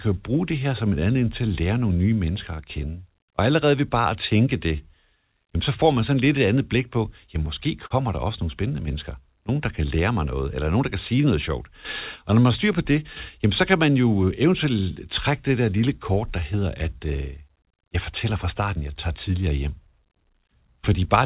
kan jo bruge det her som en anden til at lære nogle nye mennesker at kende. Og allerede ved bare at tænke det, jamen, så får man sådan lidt et andet blik på, ja, måske kommer der også nogle spændende mennesker. Nogen, der kan lære mig noget, eller nogen, der kan sige noget sjovt. Og når man styrer på det, jamen, så kan man jo eventuelt trække det der lille kort, der hedder, at øh, jeg fortæller fra starten, at jeg tager tidligere hjem. Fordi bare